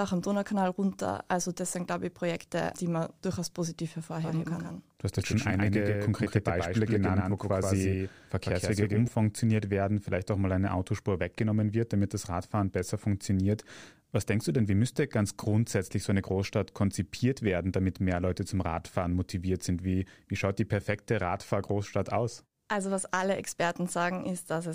am Donaukanal runter. Also das sind, glaube ich, Projekte, die man durchaus positiv hervorheben kann. Du hast jetzt schon einige konkrete Beispiele genannt, wo quasi Verkehrswege umfunktioniert werden, vielleicht auch mal eine Autospur weggenommen wird, damit das Radfahren besser funktioniert. Was denkst du denn, wie müsste ganz grundsätzlich so eine Großstadt konzipiert werden, damit mehr Leute zum Radfahren motiviert sind? Wie, wie schaut die perfekte Radfahrgroßstadt aus? Also was alle Experten sagen, ist, dass